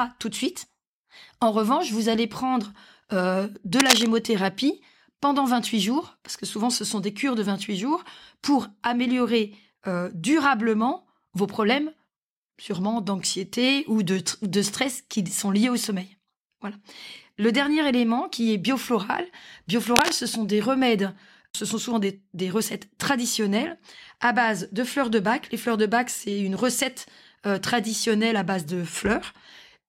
là tout de suite. En revanche, vous allez prendre euh, de la gémothérapie pendant 28 jours, parce que souvent ce sont des cures de 28 jours, pour améliorer euh, durablement vos problèmes, sûrement d'anxiété ou de, de, stress qui sont liés au sommeil. Voilà. Le dernier élément qui est biofloral. Biofloral, ce sont des remèdes ce sont souvent des, des, recettes traditionnelles à base de fleurs de bac. Les fleurs de bac, c'est une recette euh, traditionnelle à base de fleurs